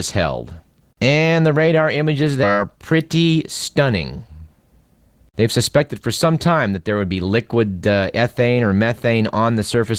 held. And the radar images they are pretty stunning. They've suspected for some time that there would be liquid uh, ethane or methane on the surface